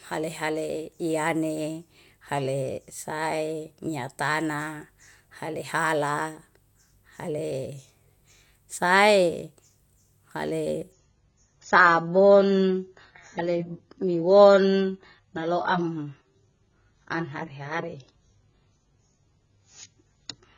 hale-hale iyane, hale sae minyak tanah, hale hala, hale sae, hale sabon, hale miwon, haloam anhare-hare.